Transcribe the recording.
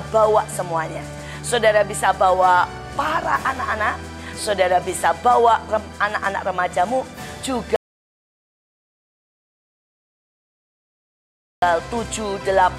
bawa semuanya. Saudara bisa bawa para anak-anak, saudara bisa bawa anak anak-anak remajamu, juga Tanggal 7, 8,